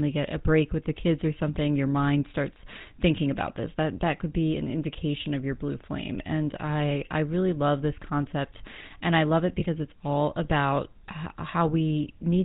get a break with the kids or something, your mind starts thinking about this. That that could be an indication of your blue flame. And I I really love this concept and I love it because it's all about how we need